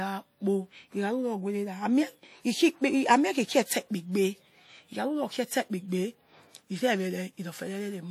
ra kpo ikha ruror were ra amie khi kpegoro amie khi khei tse ekpa igbe ire were irofiere re